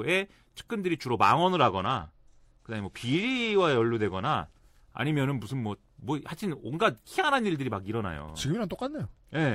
측근들이 주로 망언을 하거나 그다음에 뭐 비리와 연루되거나 아니면은 무슨 뭐뭐 뭐 하여튼 온갖 희한한 일들이 막 일어나요. 지금이랑 똑같네요. 예. 네.